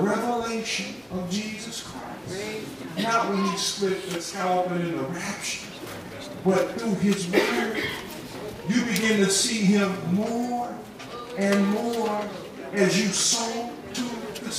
revelation of Jesus Christ. Not when he split the scalpel in the rapture, but through his word begin to see him more and more as you sow to the